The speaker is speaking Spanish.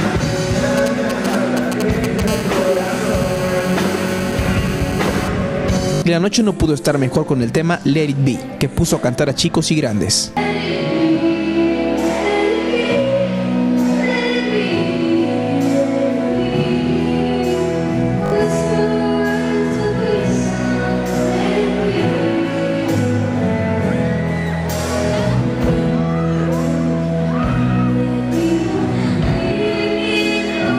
la noche no pudo estar mejor con el tema Let It Be, que puso a cantar a chicos y grandes.